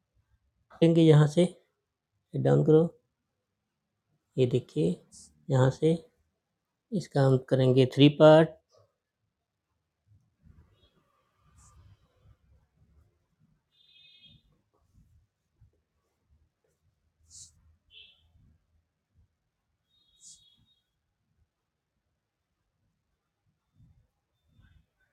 देंगे यहाँ से डाउन करो ये देखिए यहाँ से इसका हम करेंगे थ्री पार्ट